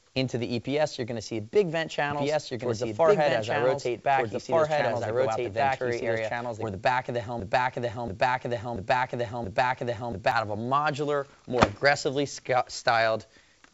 into the EPS, you're gonna see big vent channels towards the forehead. As I rotate back, you see those channels that go out the venturi area or the back of the helmet. out of a modular, more aggressively styled,